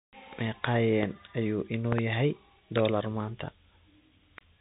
meeqa Yen ayuu inoo yahay dollar maanta